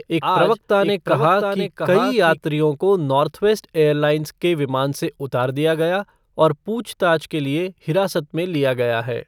आज, एक प्रवक्ता ने कहा कि कई यात्रियों को नॉर्थवेस्ट एयरलाइंस के विमान से उतार दिया गया और पूछताछ के लिए हिरासत में लिया गया है।